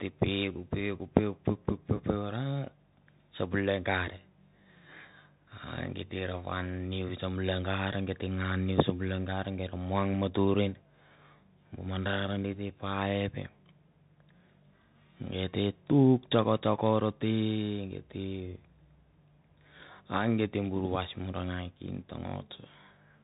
te peuk puek peuk peuk peuk ra sembulengar a gei te ra van niu i sembulengar gei te ngaa niu i sembulengar gei ra muang matur en. bu mandar di te paipe. gei te tup tsoko tsokor te. gei te ang gei te bor vais morangai ken tongots.